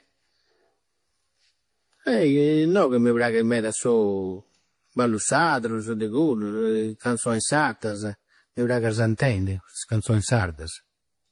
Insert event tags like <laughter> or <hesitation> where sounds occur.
eh <hesitation> no è chi mi praghi meda su <hesitation> ballu sadrusu, de cuddu. <hesitation> Canzoi sardasa, mi praghi a da sa intendi is canzoi sardasa.